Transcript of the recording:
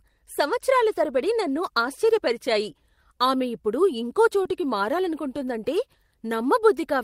సంవత్సరాలు తరబడి నన్నుఆశ్చర్యపరిచాయి, ఆమె ఇప్పుడు ఇంకో చోటికి మారాలనుకుంటుందంటే నమ్మబుద్ధి